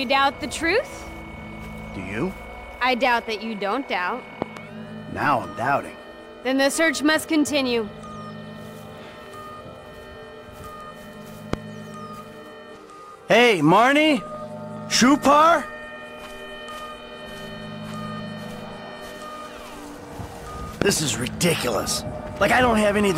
doubt the truth? Do you? I doubt that you don't doubt. Now I'm doubting. Then the search must continue. Hey, Marnie? Shupar? This is ridiculous. Like I don't have anything